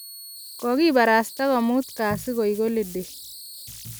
kokibarasta komut kasit koek holidei.